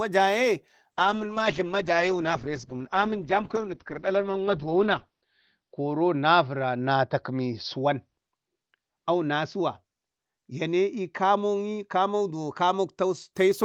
jaye amin ma jlamma jaye wuna vire esgumin amin jan kawaya wunitkiri dalalamak maduwau na koro navira na takumi suwan, awu na suwa yane ee kamo e kamo duwo kamo diye kamo tak taisan